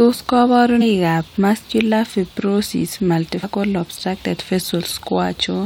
Tos kabarunoik ab Muscular fibrosis multifocal obstructed vessels ko achon?